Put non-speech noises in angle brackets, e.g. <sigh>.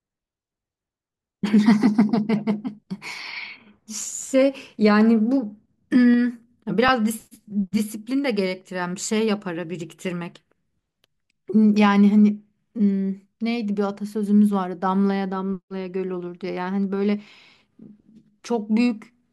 <laughs> Şey yani bu hmm, biraz dis- disiplin de gerektiren bir şey yapara biriktirmek. Yani hani hmm, neydi bir atasözümüz vardı damlaya damlaya göl olur diye. Yani hani böyle çok büyük